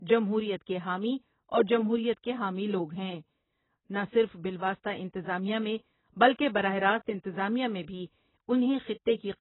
جمہوریت کے حامی اور جمہوریت کے حامی لوگ ہیں نہ صرف بالواسطہ انتظامیہ میں بلکہ براہ راست انتظامیہ میں بھی انہیں خطے کی